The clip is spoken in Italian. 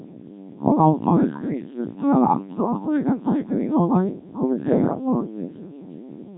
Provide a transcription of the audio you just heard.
Come autore scrisse, tra l'altro, alcune canzoni per I Nomadi, come "Sera bolognese".